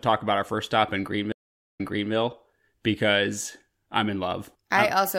talk about our first stop in Greenville because I'm in love. I I'm- also